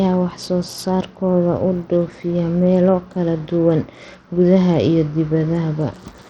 ayaa wax soo saarkooda u dhoofiya meelo kala duwan, gudaha iyo dibaddaba.